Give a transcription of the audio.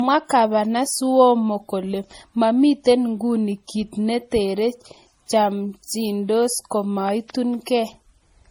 Kamwa Gavana Cuomo kole maamiten nguni kit netere chechamdos komaitun kee.